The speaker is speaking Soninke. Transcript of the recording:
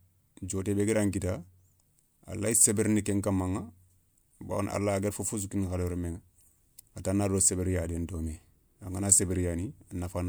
dioté bé ga dan kitta a lay sébérini ken kammaηa bawoni allah a ti gada fofo sou kini hadama remmeηa atana do sébériyé gna déni domé, angana sébériyani nafa